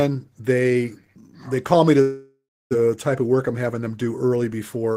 then they they call me to the type of work I'm having them do early before